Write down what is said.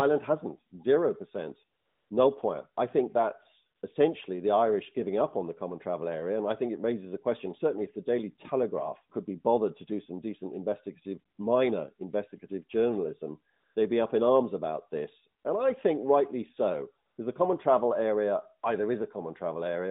Ireland hasn't. 0%. No point. I think that's essentially the Irish giving up on the common travel area. And I think it raises a question certainly, if the Daily Telegraph could be bothered to do some decent investigative, minor investigative journalism, they'd be up in arms about this. And I think rightly so, because the common travel area either is a common travel area